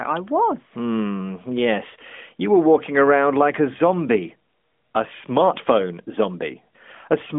I was. Hmm, yes. You were walking around like a zombie. A smartphone zombie. A